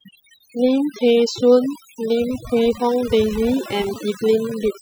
Lim Thean Soo Lim Quee Hong Daisy and Evelyn Lip